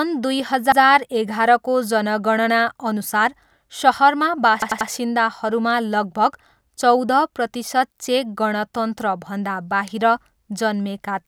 दुई हजार एघारको जनगणनाअनुसार सहरका बासिन्दाहरूमा लगभग चौध प्रतिशत चेक गणतन्त्रभन्दा बाहिर जन्मेका